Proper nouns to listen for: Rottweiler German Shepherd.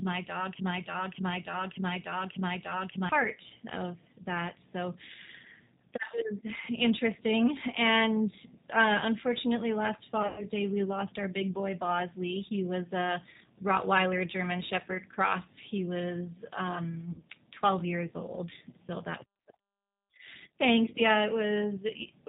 part of that. So was interesting. And uh, unfortunately, last Father's Day, we lost our big boy Bosley. He was a Rottweiler German Shepherd cross. He was um, 12 years old. So that, thanks. Yeah, it was.